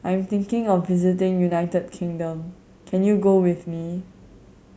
I'm thinking of visiting United Kingdom can you go with me